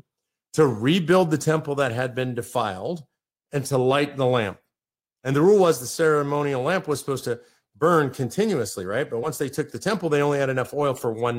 to rebuild the temple that had been defiled, and to light the lamp. And the rule was the ceremonial lamp was supposed to burn continuously, right? But once they took the temple, they only had enough oil for one